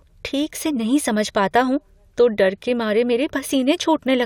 ठीक से नहीं समझ पाता हूँ तो डर के मारे मेरे पसीने छूटने